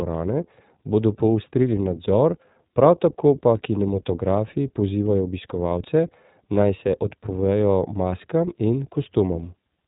bodo poostrili nadzor, prav tako pa kinematografi pozivajo obiskovalce, naj se odpovejo maskam in kostumom.